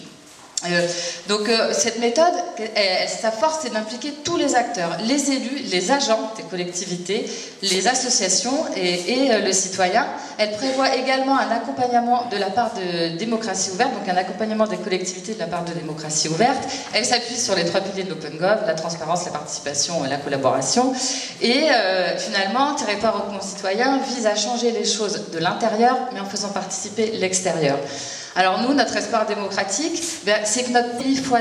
Euh, donc euh, cette méthode, sa force, est d'impliquer tous les acteurs, les élus, les agents des collectivités, les associations et, euh, le citoyen. Elle prévoit également un accompagnement de la part de démocratie ouverte, donc un accompagnement des collectivités de la part de démocratie ouverte. Elle s'appuie sur les trois piliers de l'OpenGov, la transparence, la participation et la collaboration. Et finalement, Territoire au Citoyen vise à changer les choses de l'intérieur, mais en faisant participer l'extérieur. Alors nous, notre espoir démocratique, ben, c'est que notre pays